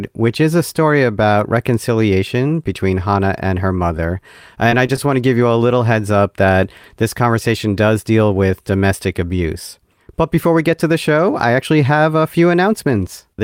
which is a story about reconciliation between Hannah and her mother. And I just want to give you a little heads up that this conversation does deal with domestic abuse. But before we get to the show, I actually have a few announcements. The